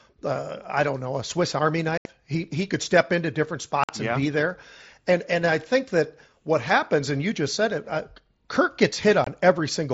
uh, I don't know, a Swiss Army knife? He he could step into different spots and yeah. be there, and and I think that what happens, and you just said it, uh, Kirk gets hit on every single